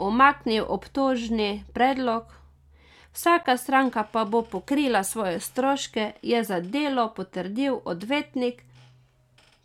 umaknil obtožni predlog, vsaka stranka pa bo pokrila svoje stroške, je za Delo potrdil odvetnik